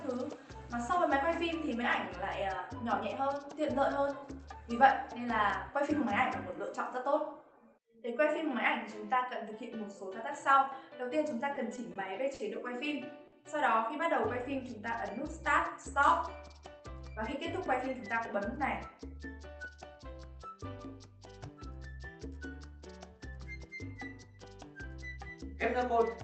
thứ mà so với máy quay phim thì máy ảnh lại uh, nhỏ nhẹ hơn tiện lợi hơn vì vậy nên là quay phim bằng máy ảnh là một lựa chọn rất tốt để quay phim bằng máy ảnh chúng ta cần thực hiện một số thao tác sau đầu tiên chúng ta cần chỉnh máy về chế độ quay phim sau đó khi bắt đầu quay phim chúng ta ấn nút start stop và khi kết thúc quay phim chúng ta cũng bấm nút này em ra côn